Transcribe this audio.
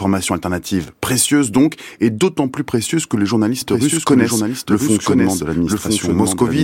information alternative précieuse donc, et d'autant plus précieuse que les journalistes russes connaissent le fonctionnement de l'administration moscovite,